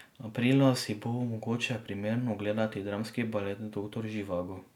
Aprila si bo mogoče premierno ogledati dramski balet Doktor Živago.